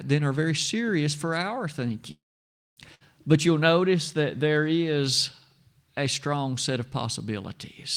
then are very serious for our thinking. But you'll notice that there is a strong set of possibilities.